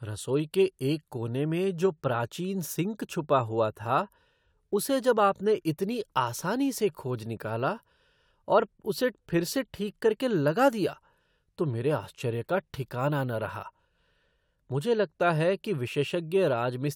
रसोई के एक कोने में जो प्राचीन सिंक छुपा हुआ था उसे जब आपने इतनी आसानी से खोज निकाला और उसे फिर से ठीक करके लगा दिया तो मेरे आश्चर्य का ठिकाना न रहा। मुझे लगता है कि विशेषज्ञ राजमिस्त्री